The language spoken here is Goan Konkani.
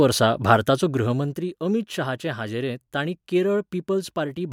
वर्सा भारताचो गृहमंत्री अमित शाहाचे हाजेरेंत तांणी केरळ पीपल्स पार्टी